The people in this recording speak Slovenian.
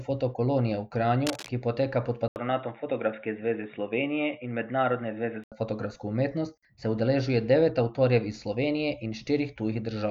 foto kolonije v Kranju, ki poteka pod patronatom Fotografske zveze Slovenije in Mednarodne zveze za fotografsko umetnost, se udeležuje devet avtorjev iz Slovenije in štirih tujih držav.